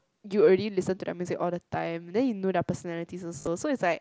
you already listen to their music all the time then you know their personalities also so it's like